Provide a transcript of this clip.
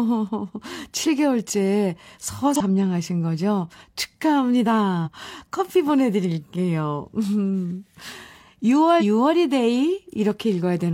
7개월째 서서히 감량하신 거죠? 축하합니다. 커피 보내드릴게요. 6월, 6월이 데이? 이렇게 읽어야 되는